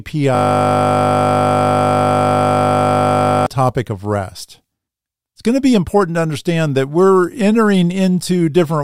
API, topic of rest, it's going to be important to understand that we're entering into different